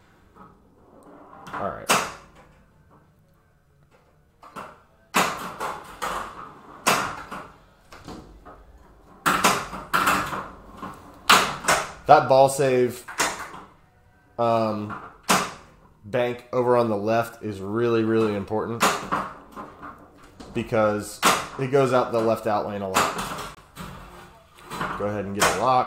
that ball save um, bank over on the left is really, really important because it goes out the left out lane a lot. Go ahead and get a lock.